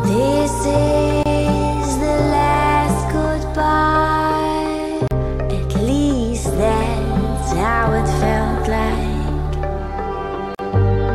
felt like